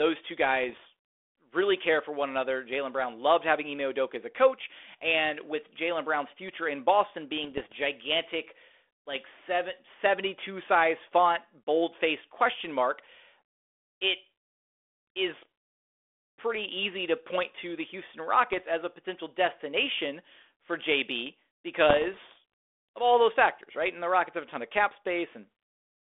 Those two guys really care for one another. Jaylen Brown loved having Ime Udoka as a coach. And with Jaylen Brown's future in Boston being this gigantic, like seven, 72 size font, bold faced question mark, it is pretty easy to point to the Houston Rockets as a potential destination for JB because of all those factors, right? And the Rockets have a ton of cap space. And